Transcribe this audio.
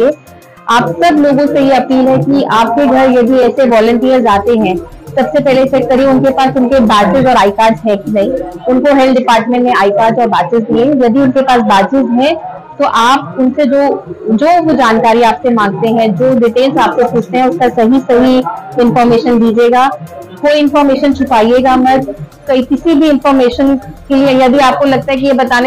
आप सब लोगों से ये अपील है कि आपके घर यदि ऐसे वॉलेंटियर्स आते हैं सबसे पहले चेक करिए उनके पास उनके बैचेज और आई कार्ड है कि नहीं उनको हेल्थ डिपार्टमेंट ने आई कार्ड और बैचेज दिए यदि उनके पास बैचेज है तो आप उनसे जो जो वो जानकारी आपसे मांगते हैं जो डिटेल्स आपसे पूछते हैं उसका सही सही इंफॉर्मेशन दीजिएगा कोई इंफॉर्मेशन छुपाइएगा मत कई किसी भी इंफॉर्मेशन के लिए यदि आपको लगता है कि ये बताने